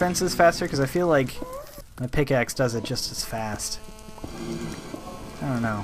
fences faster? Because I feel like my pickaxe does it just as fast. I don't know.